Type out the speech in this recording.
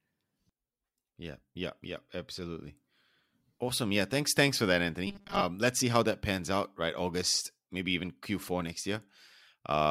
yeah, yeah, yeah, absolutely. Awesome. Yeah, thanks, thanks for that, Anthony. Um, let's see how that pans out. Right, August, maybe even Q four next year.